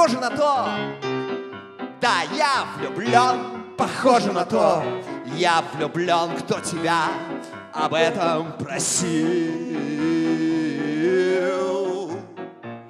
на то, да, я влюблен, похоже на то, я влюблен, кто тебя об этом просил.